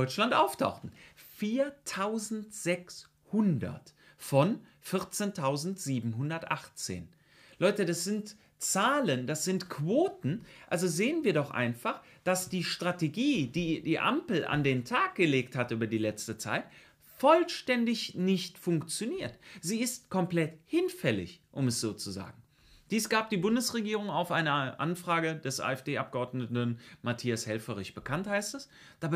Deutschland auftauchten. 4600 von 14.718. Leute, das sind Zahlen, das sind Quoten. Also sehen wir doch einfach, dass die Strategie, die die Ampel an den Tag gelegt hat über die letzte Zeit, vollständig nicht funktioniert. Sie ist komplett hinfällig, um es so zu sagen. Dies gab die Bundesregierung auf eine Anfrage des AfD-Abgeordneten Matthias Helferich bekannt, heißt es. Dabei